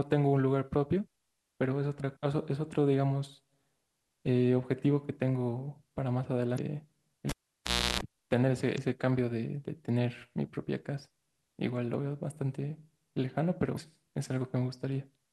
tengo un lugar propio, pero es otra, cosa- es otro, digamos, eh, objetivo que tengo para más adelante, de, el tener ese, ese cambio de, de tener mi propia casa. Igual lo veo bastante lejano, pero es, es algo que me gustaría.